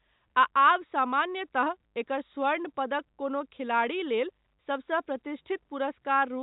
आ आब सामान्यतः एकर स्वर्ण पदक कोनो खिलाड़ी लेल सबसँ प्रतिष्ठित पुरस्कार